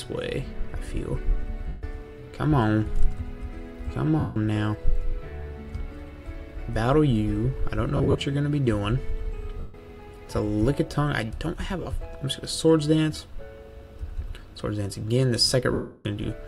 way. I feel. Come on. Come on now battle you. I don't know what you're going to be doing. It's a Lickitung. I don't have a... I'm just going to Swords Dance. Swords Dance again. The second going to do